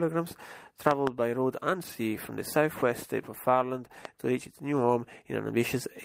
kilograms, travelled by road and sea from the southwest tip of Ireland to reach its new home in an ambitious